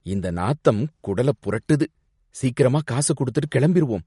இந்த நாத்தம் குடல புரட்டுது. சீக்கிரமா காசு கொடுத்துட்டு கிளம்பிருவோம்.